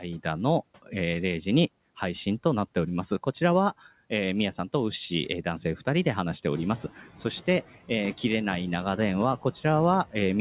間の、えー、0時に配信となっております。こちらは、えー、みやさんと牛、ー、えー、男性二人で話しております。そして、えー、切れない長電話、こちらは、えー、み